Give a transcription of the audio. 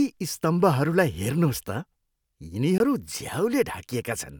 स्तम्भहरूलाई हेर्नुहोस् त। यिनीहरू झ्याउले ढाकिएका छन्।